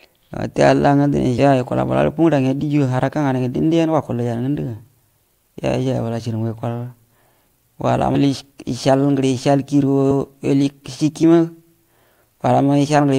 wute halla nga dineshe yau yukula bəlarə fuugura nga yau haraka nganai ngə dindəgo kullaijarə ngundə yau yajaiya bəla chilum ga yukulalga walaura yol ish-ishal ngərə ishiyal ki guro yol ishi kina walama ishal ngərə